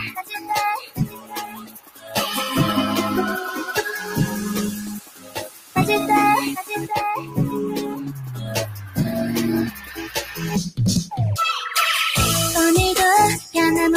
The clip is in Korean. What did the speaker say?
빠질 때.